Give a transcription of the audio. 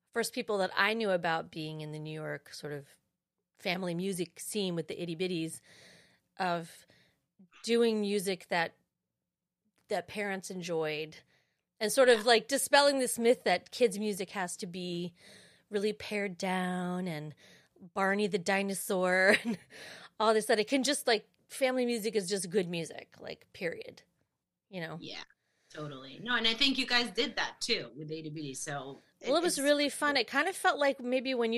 first people that I knew about being in the New York sort of family music scene with the itty bitties of doing music that that parents enjoyed and sort of like dispelling this myth that kids music has to be really pared down and Barney the dinosaur and all this that it can just like family music is just good music like period you know yeah totally no and i think you guys did that too with a to b so it well, it was really fun. It kind of felt like maybe when you